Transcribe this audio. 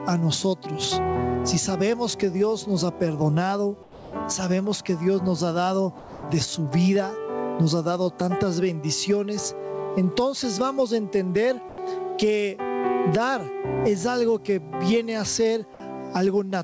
a nosotros. Si sabemos que Dios nos ha perdonado, sabemos que Dios nos ha dado de su vida, nos ha dado tantas bendiciones, entonces vamos a entender que dar es algo que viene a ser algo